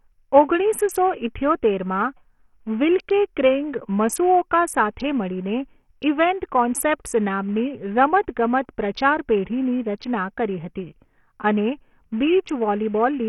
ઓગણીસસો ઇઠ્યોતેરમાં, Wilke Craig Masuoka સાથે મળીને ઇવેન્ટ કોન્સેપ્ટ્સ નામની રમતગમત પ્રચાર પેઢીની રચના કરી હતી અને બીચ વૉલિબૉલની